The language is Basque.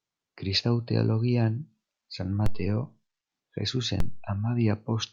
Kristau teologian, San Mateo Jesusen hamabi